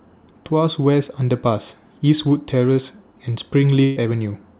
Tuas West Underpass Eastwood Terrace and Springleaf Avenue